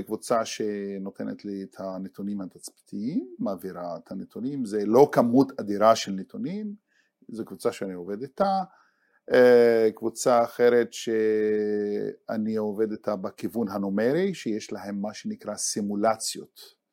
קבוצה שנותנת לי את הנתונים התצפיתיים, מעבירה את הנתונים, זה לא כמות אדירה של נתונים, זו קבוצה שאני עובד איתה. אה, קבוצה אחרת שאני עובד איתה בכיוון הנומרי, שיש להם מה שנקרא סימולציות.